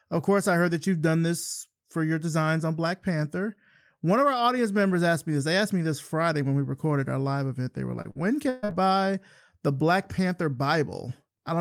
of course i heard that you've done this for your designs on black panther one of our audience members asked me this they asked me this friday when we recorded our live event they were like when can i buy the black panther bible i don't